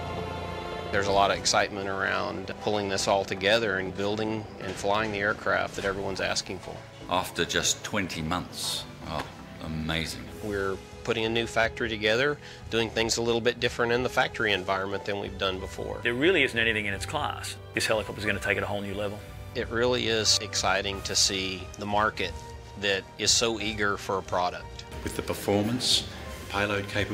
air. There's a lot of excitement around pulling this all together and building and flying the aircraft that everyone's asking for. After just 20 months, oh, amazing. We're putting a new factory together, doing things a little bit different in the factory environment than we've done before. There really isn't anything in its class. This helicopter is going to take it a whole new level. It really is exciting to see the market that is so eager for a product. With the performance, payload